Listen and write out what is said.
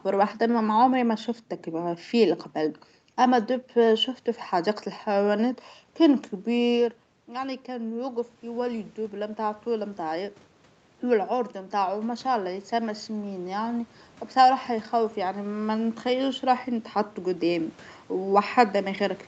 واحد إنما عمري ما شفتك كبغا الفيل قبل، أما الدب شفت في حديقة الحيوانات كان كبير يعني كان يوقف يولي الدبلة بتاعته متاعى والعرضة متاعو ما شاء الله يتسمى سنيين يعني وبصراحة يخوف يعني ما نتخيلوش راح يتحط قدام وحتى من غير قفص.